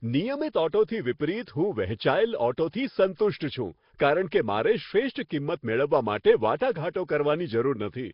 નિયમિત ઓટોથી વિપરીત, હું વહેંચાયેલ ઓટોથી સંતુષ્ટ છું કારણ કે મારે શ્રેષ્ઠ કિંમત મેળવવા માટે વાટાઘાટો કરવાની જરૂર નથી.